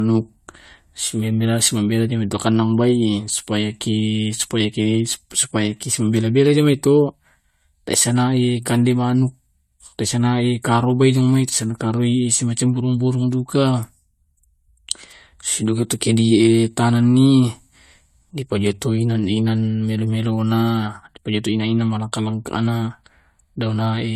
Simambela simambela jo to kandang bayie, supayaki, supayaki supayaki simbela-belai jamai to esenai kande manuk, esenai karobae mae njo mai sekanaroi semacam burung-burung duga. Siduka tu kedi tanengmi epajaitoi nan inan inan melo melona, dipajai to inan malangka langkana, dena